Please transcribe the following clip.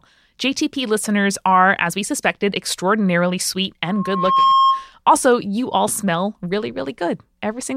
JTP listeners are, as we suspected, extraordinarily sweet and good looking. Also, you all smell really, really good, every single